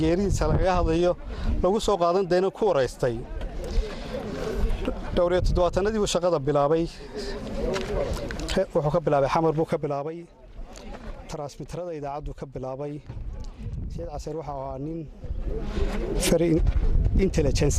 geerihiisa lagaga hadlayo lagu soo qaadan dayna ku waraystay dhowriyo toddobaatannadii buu shaqada bilaabay wuxuu ka bilaabay xamar buu ka bilaabay transmitarada idaacaddu ka bilaabay sayiid caseen waxau ahaa nin very intelligence